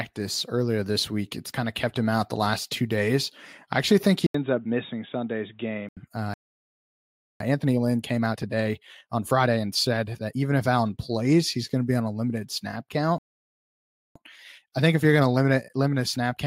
practice earlier this week. It's kind of kept him out the last two days. I actually think he ends up missing Sunday's game. Uh, Anthony Lynn came out today on Friday and said that even if Allen plays, he's going to be on a limited snap count. I think if you're going to limit it, limit a snap